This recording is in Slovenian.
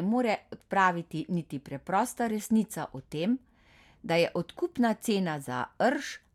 more odpraviti niti preprosta resnica o tem, da je odkupna cena za rž